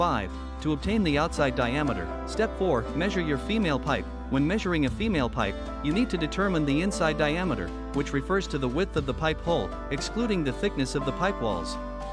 to obtain the outside diameter. Step 4. Measure your female pipe. When measuring a female pipe, you need to determine the inside diameter, which refers to the width of the pipe hole, excluding the thickness of the pipe walls.